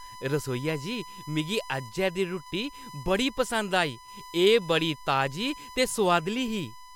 रसोइया जी, मिगी अज्जै दी रुट्टी बड़ी पसंद आई। एह् बड़ी ताजी ते सुआदली ही।